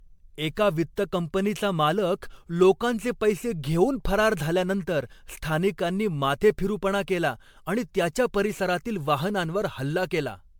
एका वित्त कंपनीचा मालक लोकांचे पैसे घेऊन फरार झाल्यानंतर स्थानिकांनी माथेफिरूपणा केला आणि त्याच्या परिसरातील वाहनांवर हल्ला केला.